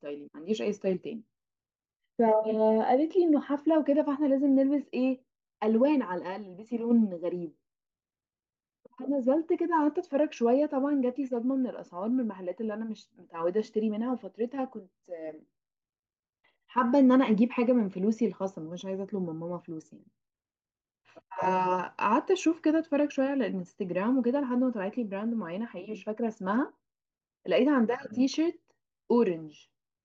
ستايلي ما عنديش اي ستايل تاني فقالت لي انه حفله وكده فاحنا لازم نلبس ايه الوان على الاقل البسي لون غريب فنزلت كده قعدت اتفرج شويه طبعا جات لي صدمه من الاسعار من المحلات اللي انا مش متعوده اشتري منها وفترتها كنت آه، حابه ان انا اجيب حاجه من فلوسي الخاصه مش عايزه اطلب من ماما فلوس يعني آه، قعدت اشوف كده اتفرج شويه على الانستجرام وكده لحد ما طلعت لي براند معينه حقيقي مش فاكره اسمها لقيت عندها تي شيرت اورنج